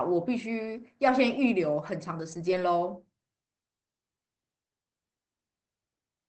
我必须要先预留很长的时间喽。